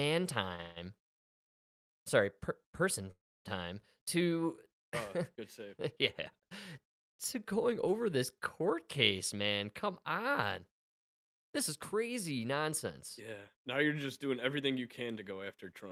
man time, sorry, per- person time to uh, good save. yeah. To going over this court case, man. Come on. This is crazy nonsense. Yeah. Now you're just doing everything you can to go after Trump.